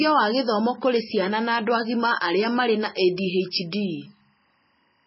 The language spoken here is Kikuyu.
wa gĩthomo kũrĩ ciana na andũ agima arĩa marĩ na ADHD